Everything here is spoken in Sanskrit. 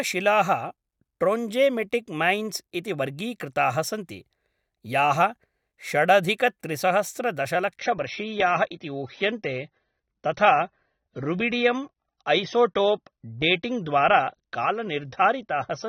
शिलाः ट्रोञ्जेमेटिक् मैन्स् इति वर्गीकृताः सन्ति, याः षडधिकत्रिसहस्रदशलक्षवर्षीयाः इति ऊह्यन्ते तथा रुबिडियम् ऐसोटोप् डेटिङ्ग् द्वारा कालनिर्धारिताः